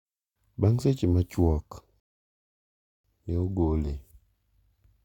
bang seche ma chuok ne ogole